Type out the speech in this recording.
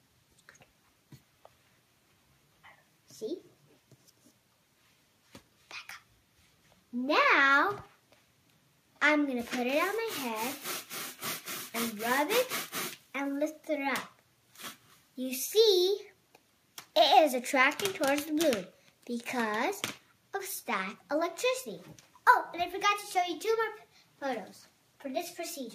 I'm going to put it on my head and rub it and lift it up. You see, it is attracting towards the balloon because of static electricity. Oh, and I forgot to show you two more photos for this procedure.